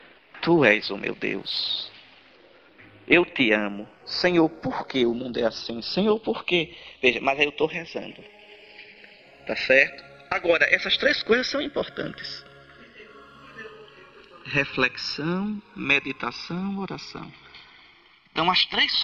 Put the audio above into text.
Tu és o meu Deus. Eu te amo. Senhor, por que o mundo é assim? Senhor, por que? Veja, mas aí eu estou rezando. Tá certo? Agora, essas três coisas são importantes: reflexão, meditação, oração. Então, as três